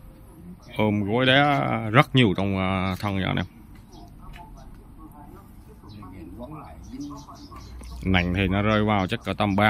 ôm gối đá rất nhiều trong ờ, thân nha anh em nặng thì nó rơi vào chắc cỡ tầm